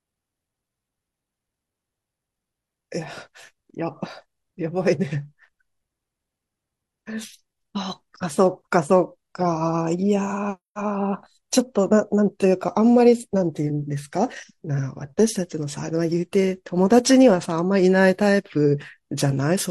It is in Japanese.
いや、や、やばいね。あ、あそっか、そっか。いやー、ちょっとな、なんていうか、あんまり、なんていうんですか。な、私たちのさ、まあ、言うて、友達にはさ、あんまりいないタイプじゃないそ